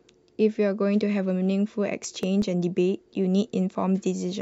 if you're going to have A meaningful exchange and debate you need informed decisions